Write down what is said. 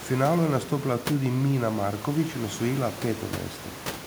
V finalu je nastopila tudi Mina Markovič in osvojila peto mesto.